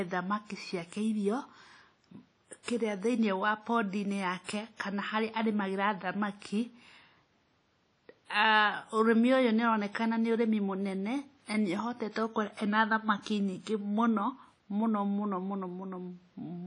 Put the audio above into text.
thamaki ciake irio kĩrĩa thĩ-inĩ wa podi-inĩ yake, kana harĩa arĩmagĩra thamaki. Ah Ũrĩmi ũyũ nĩũronekana nĩ ũrĩmi mũnene, na nĩahotete gũkorwo ena thamaki nyingĩ mũno mũno mũno mũno mũno